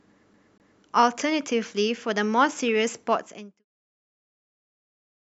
alternatively for the more serious sports enthusiasts a specialised